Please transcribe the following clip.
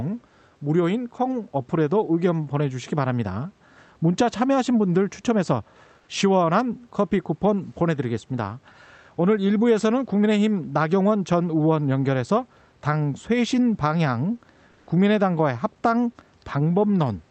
무료인 콩 어플에도 의견 보내주시기 바랍니다. 문자 참여하신 분들 추첨해서 시원한 커피 쿠폰 보내드리겠습니다. 오늘 1부에서는 국민의힘 나경원 전 의원 연결해서 당 쇄신 방향, 국민의당과의 합당 방법론